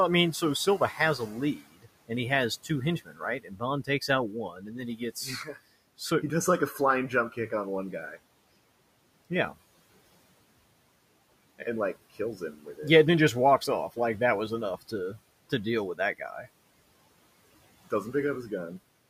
I mean, so Silva has a lead, and he has two henchmen, right? And Bond takes out one, and then he gets. so he does like a flying jump kick on one guy. Yeah. And like kills him with it. Yeah, then just walks off. Like that was enough to to deal with that guy. Doesn't pick up his gun.